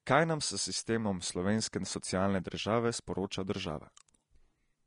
Kaj nam s sistemom slovenske socialne države sporoča država?